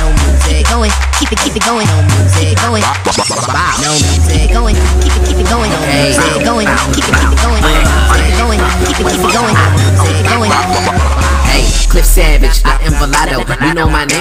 No music. Keep it Going. Keep it, keep it going. No music. Going. No music. Going. Keep it, keep it going. No music. Going. Keep it, keep it going. Keep it going. Keep it going. Hey, Cliff Savage, I am Volato. You know my name